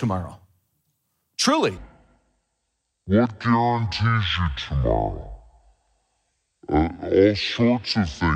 tomorrow? Truly, what guarantees you tomorrow? Uh, all sorts of things